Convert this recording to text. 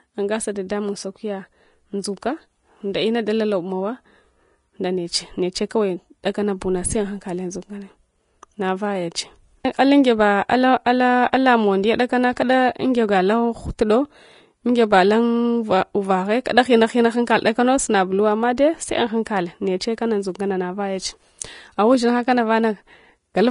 ungase dedamung sauki ya nduzka nda ina dakalobmowe ndaneche neche lcawai dekancbun se unh ankale ndzuk nganne navajeche eh’ alun gefaralamow ndiya kudakana kada ungebo lageutudo ungesbo hin uraghe kada ghina ghina hankal dakano suunabulwa amma dai se unhankale neche kans ndzuk kana navayache agha ushinghnaka na vana